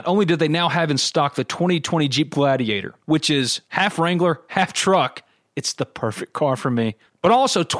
only do they now have in stock the 2020 Jeep Gladiator, which is half Wrangler, half truck, it's the perfect car for me. But also